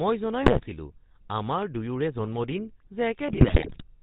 মই জনাই নাছিলোঁ আমাৰ দুয়োৰে জন্মদিন যে একেদিনাই!